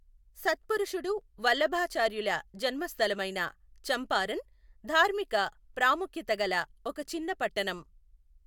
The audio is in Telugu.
సత్పురుషుడు వల్లభాచార్యుల జన్మస్థలమైన చంపారన్ ధార్మిక ప్రాముఖ్యత గల ఒక చిన్న పట్టణం.